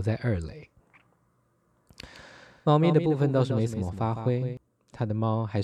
在二垒。猫咪的部分倒是没怎么发挥，他的猫还